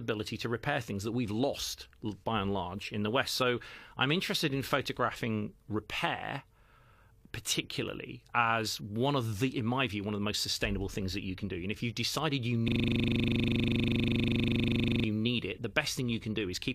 ability to repair things that we've lost by and large in the West. So I'm interested in photographing repair, particularly as one of the, in my view, one of the most sustainable things that you can do. And if you've decided you need you need it, the best thing you can do is keep